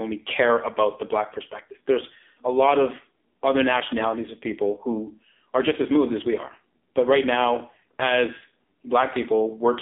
only care about the black perspective. There's a lot of other nationalities of people who are just as moved as we are. But right now, as black people, we're